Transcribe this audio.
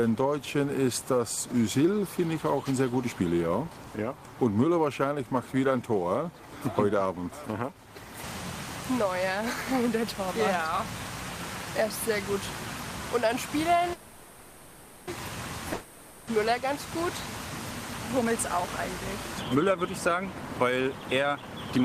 den Deutschen ist das Özil, finde ich, auch ein sehr gutes Spiel, ja. ja. Und Müller wahrscheinlich macht wieder ein Tor äh, heute Abend. Aha. Neuer, der Torwart. Ja, er ist sehr gut. Und an Spielern Müller ganz gut. Hummels auch eigentlich. Müller würde ich sagen, weil er die